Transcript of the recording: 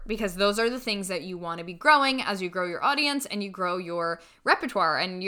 because those are the things that you want to be growing as you grow your audience and you grow your repertoire and